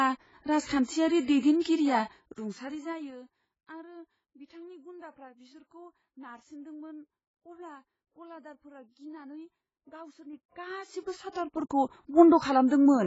राजखान्थियारि दैदेनगिरिआ रुंसारि जायो आरो बिथांनि गुन्दाफ्रा बिसोरखौ नारसिनदोंमोन, अब्ला गलादारफोरा गिनानै गावसोरनि गासिबो शाटारफोरखौ बन्द खालामदोंमोन।